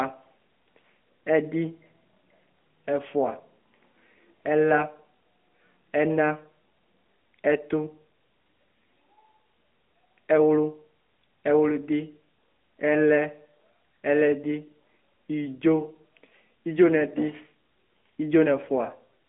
ɛdi, ɛfʋa, ɛla, ɛna, ɛtʋ, ɛwlʋ, ɛwlʋdi, ɛlɛ, ɛlɛdɩ, idzo, idzo nɛdɩ, idzo nɛfʋa,